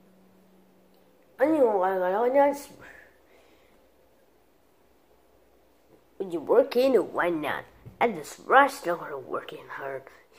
When you work in it, why not? And this wrestling are working hard.